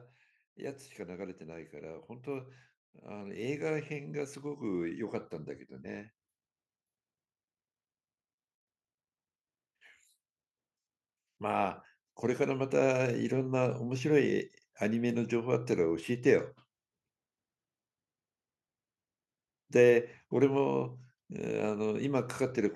やつしか流れてないから、本当、あの、映画編がすごく良かったんだけどね。まあ、これからまたいろんな面白いアニメの情報あったら教えてよ。で、俺も、えーあの、今かかってる